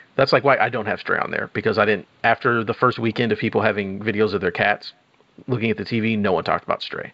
That's like why I don't have Stray on there because I didn't, after the first weekend of people having videos of their cats looking at the TV, no one talked about Stray.